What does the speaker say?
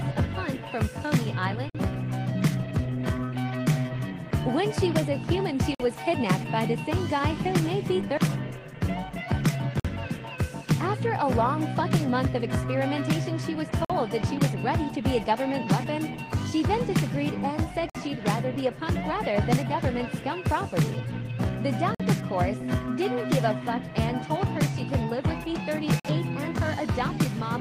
just a punk from Coney Island. When she was a human, she was kidnapped by the same guy who made the After a long fucking month of experimentation, she was told that she was ready to be a government weapon. She then disagreed and said she'd rather be a punk rather than a government scum property. The doc, of course, didn't give a fuck and told her she can live with me 38 and her adopted mom